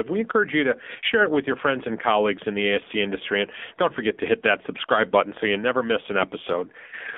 we encourage you to share it with your friends and colleagues in the ASC industry. And don't forget to hit that subscribe button so you never miss an episode.